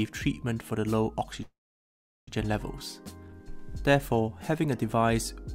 treatment for the low oxygen levels. Therefore, having a device